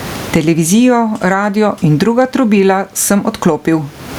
Televizijo, radio in druga trobila sem odklopil.